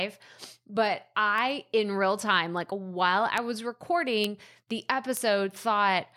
But I, in real time, like while I was recording the episode, thought,